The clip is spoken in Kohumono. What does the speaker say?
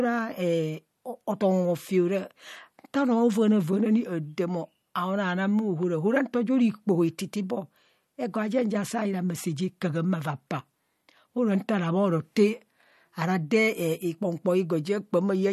oraa er otom hofi oraa nta agwo aokaana vaana nio adaamọ aonana bhaohora ora nto ja oraa ikpoho ititibho ego ajen ja saa yina maa saa je kahaa maa vaa paa or a nta ra bhoro taa ara dee ikpọọkpọọ igo kpam bha yaafi